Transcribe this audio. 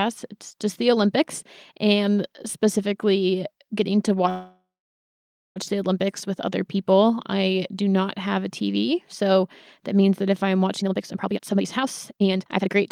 It's just the Olympics and specifically getting to watch the Olympics with other people. I do not have a TV. So that means that if I'm watching the Olympics, I'm probably at somebody's house. And I've had a great